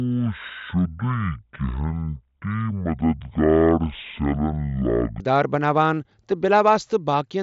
سیٚودُیہ کینٛہَن ٹی مددگار سیلَن لاگ دار بناوان ، تہٕ بِلاواسطہ باقین